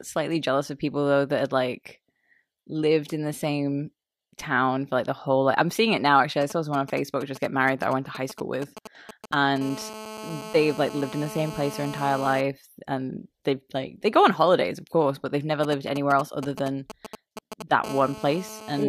slightly jealous of people though that had like lived in the same town for like the whole like, I'm seeing it now actually. I saw someone on Facebook just get married that I went to high school with and they've like lived in the same place their entire life and they've like they go on holidays of course but they've never lived anywhere else other than that one place and